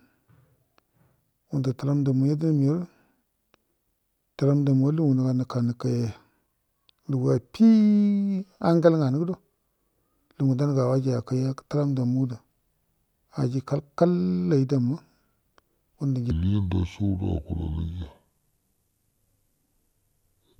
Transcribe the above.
dam təlamdamu yedənami arə təlamdamu lugu ngə nə ga nəka nəkai yaya aji affi angal nganə ao luga ngə danga an ajai akai təlam damu də aji kal kallə ayi damma ngundə njili ndashodo akulalya